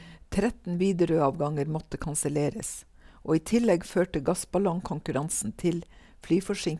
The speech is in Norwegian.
13 Widerøe-avganger måtte kanselleres, og i tillegg førte gassballongkonkurransen til flyforsinkelser